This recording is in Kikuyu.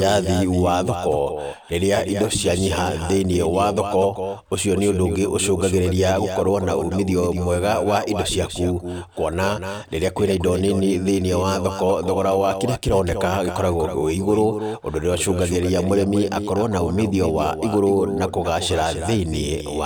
wĩyathi wa thoko rĩrĩa indo cianyiha thĩ~inĩ wa thoko ũcio nĩ ũndũ ũngĩ ũcũngagĩrĩria gũkorwo na umithio mwega wa indo ciaku kwona rĩrĩa kwĩna indo nini thĩ~inĩ wa thoko thogora wa kĩrĩa kĩroneka gĩkoragwo wĩ igũrũ. Ũndũ ũrĩa ũcũngagĩrĩria mũrĩmi akorwo na umithio wa igũrũ na kũgacĩra thĩ~inĩ